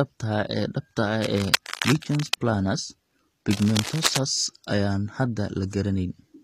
dhabta ah ee dhabta ah ee lichen planus pigmentosus ayaan hadda la garanayn.